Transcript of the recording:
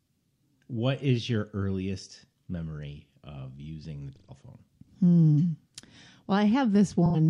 what is your earliest memory of using the telephone hmm well, I have this one.